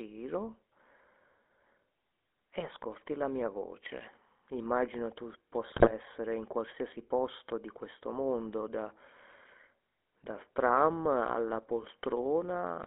respiro e ascolti la mia voce. Immagino tu possa essere in qualsiasi posto di questo mondo, da, dal tram alla poltrona,